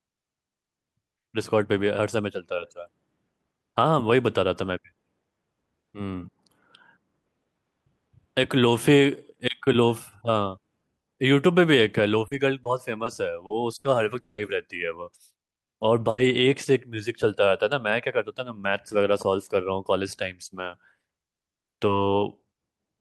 Discord पे भी हर समय चलता रहता है हाँ वही बता रहा था मैं भी हम्म एक लोफी एक लोफ हाँ यूट्यूब पे भी एक है लोफी गर्ल बहुत फेमस है वो उसका हर वक्त लाइव रहती है वो और भाई एक से एक म्यूजिक चलता रहता है ना मैं क्या करता था ना मैथ्स वगैरह सॉल्व कर रहा हूँ कॉलेज टाइम्स में तो